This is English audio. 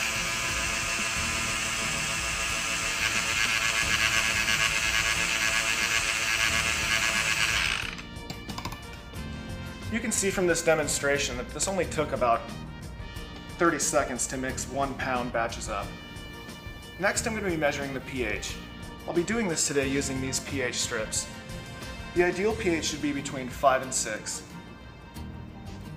You can see from this demonstration that this only took about 30 seconds to mix one pound batches up. Next I'm going to be measuring the pH. I'll be doing this today using these pH strips. The ideal pH should be between 5 and 6.